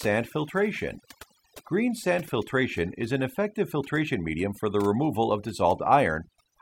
sand filtration. Green sand filtration is an effective filtration medium for the removal of dissolved iron,